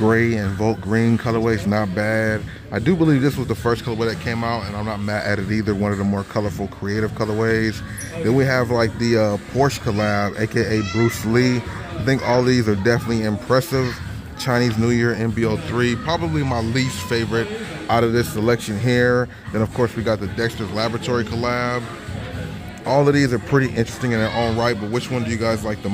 Gray and Volt Green colorways. not bad. I do believe this was the first colorway that came out, and I'm not mad at it either. One of the more colorful, creative colorways. Then we have like the uh, Porsche collab, aka Bruce Lee. I think all these are definitely impressive. Chinese New Year MB.03, probably my least favorite out of this selection here. Then, of course, we got the Dexter's Laboratory collab all of these are pretty interesting in their own right, but which one do you guys like the